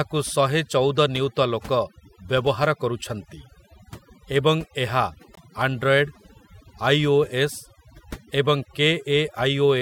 ଏହାକୁ ଶହେ ଚଉଦ ନିୟୁତ ଲୋକ ବ୍ୟବହାର କରୁଛନ୍ତି, ଏବଂ ଏହା ଆଣ୍ଡ୍ରଏଡ୍, ଆଇ. ଓ. ଏସ୍. ଏବଂ କେ. ଏ. ଆଇ. ଓ.